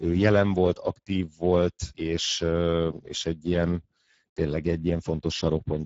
ő jelen volt, aktív volt, és, és egy ilyen, tényleg egy ilyen fontos sarokpontja